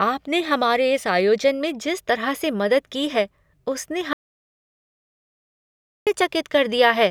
आपने हमारे इस आयोजन में जिस तरह से मदद की है उसने आश्चर्यचकित कर दिया है।